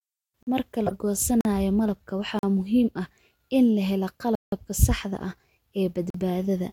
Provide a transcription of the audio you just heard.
Marka la goosanayo malabka, waxaa muhiim ah in la helo qalabka saxda ah ee badbaadada.